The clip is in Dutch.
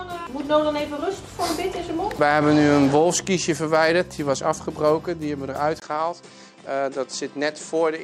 eh, moet Nolan dan even rust voor een bit in zijn mond? Wij hebben nu een wolfskiesje verwijderd. Die was afgebroken. Die hebben we eruit gehaald. Eh, dat zit net voor de